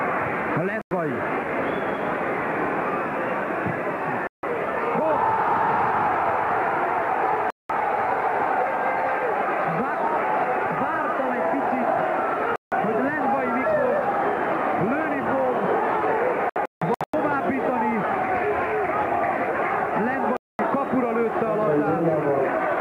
Lendvai előtte a labdát,